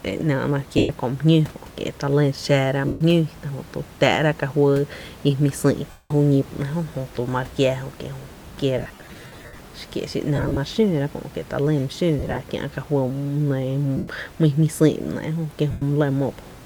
‘nnana re kiéra kö my jñǿǿ kö’ kie’ talyn re xⱥⱥra mý jñǿǿ jötu re tⱥⱥ’ra ju ñi kiä’ i jmí sÿÿ’ ba ‘né’ jö kiela’ mare kiáá jö re lí fó’ re kiera, kiela’ xiru ‘nnana re xǿǿ ra talyn re táá’ra í jmý sÿÿ’ ba nɇɇ’ jö kie’ my lɇ mó ba ejö.